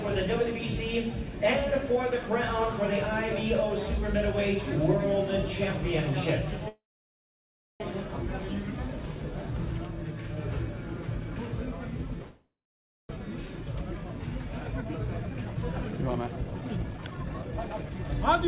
for the WBC and for the crown for the IBO Super Middleweight World Championship. Hadi